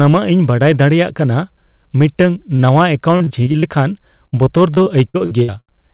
ᱥᱟᱱᱟᱢᱟᱜ ᱤᱧ ᱵᱟᱰᱟᱭ ᱫᱟᱲᱮᱭᱟᱜ ᱠᱟᱱᱟ ᱾ ᱢᱤᱫᱴᱟᱝ ᱱᱟᱶᱟ ᱮᱠᱟᱣᱩᱱᱴ ᱡᱷᱤᱡ ᱞᱮᱠᱷᱟᱱ ᱵᱚᱛᱚᱨ ᱫᱚ ᱟᱹᱭᱠᱟᱹᱜ ᱜᱮᱭᱟ,